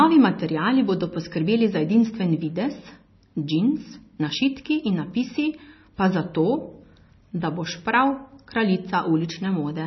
Novi materiali bodo poskrbeli za edinstven videz, džins, našitki in napisi pa za to, da boš prav kraljica ulične mode.